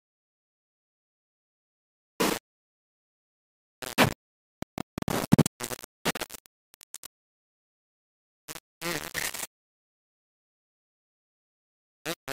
I don't know so you guys are looking at me. And over here is my intake